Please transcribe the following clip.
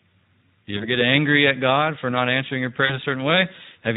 Do you angry at God for not answering your prayers certain way? Have